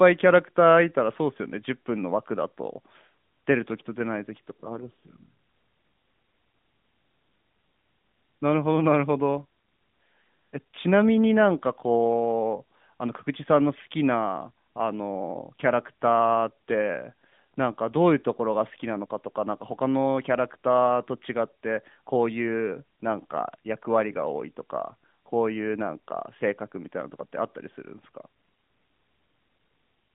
ぱいキャラクターいたらそうっすよね。10分の枠だと出るときと出ないときとかあるっすよね。なるほど、なるほど。え、ちなみになんかこう、あの、久地さんの好きな、あの、キャラクターって、なんかどういうところが好きなのかとか、なんか他のキャラクターと違って、こういうなんか役割が多いとか、こういうなんか性格みたいなのとかってあったりするんですか